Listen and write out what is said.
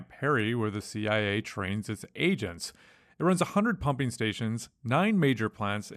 Peary, where the CIA trains its agents. It runs 100 pumping stations, 9 major plants,